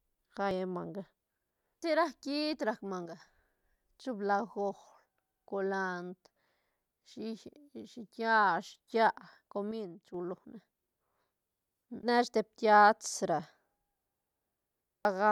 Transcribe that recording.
gaí manga sic rac hiit rac manga chu blajo colandr shi- shi- shiit kiash, ptia, comín chu lone neshi te piats ra blajash